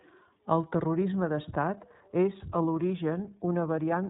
El terrorisme d'Estat és a l'origen una variant